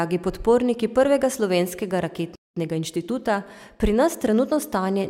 dragi podporniki prvega slovenskega raketnega inštituta, pri nas trenutno stanje